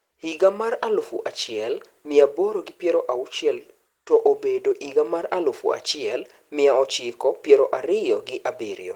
Higa alufu achiel, miaaboro gi piero auchiel to obedo higa mar alufu achiel mia ochiko piero ariyo gi abirio.